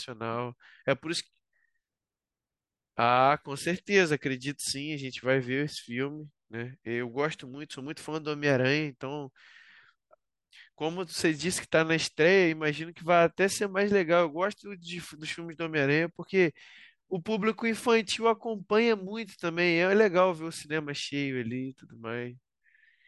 sensacional. É por isso que... Ah, com certeza, acredito sim, a gente vai ver esse filme, né? Eu gosto muito, sou muito fã do Homem-Aranha, então, como você disse que está na estreia, imagino que vai até ser mais legal. Eu gosto de- dos filmes do Homem-Aranha porque o público infantil acompanha muito também, é legal ver o cinema cheio ali e tudo mais.